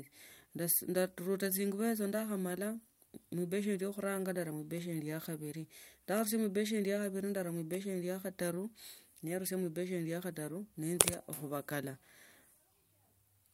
hicho, ndanita chingubo chiene hichio ndakhamala ne ebeseni ya khuranga ndara khubesheni ya khabili, ndakhashiba ebesheni ya khabili ndara khulia la khatani nenisia khubeseni ya khataru nenjia khubakala.